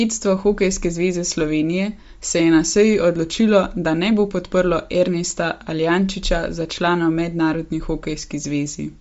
Hokejske zveze Slovenije se je na seji odločilo, da ne bo podprlo Ernesta Aljančiča za člana v Mednarodni hokejski zvezi.